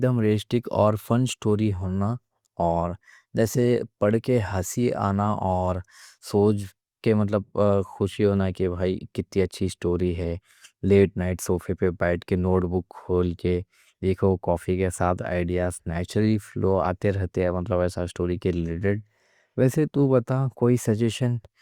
دم ریلیسٹک اور فن سٹوری ہونا۔ اور جیسے پڑھ کے ہنسی آنا، اور سوچ کے خوشی ہونا کہ بھائی کتّی اچھی سٹوری ہے۔ لیٹ نائٹ صوفے پہ بیٹھ کے، نوٹ بُک کھول کے دیکھو، کافی کے ساتھ، آئیڈیا نیچرل فلو آتے رہتے ہیں۔ مطلب ایسا سٹوری کے ریلیٹڈ، ویسے تو بتا کوئی سجیشن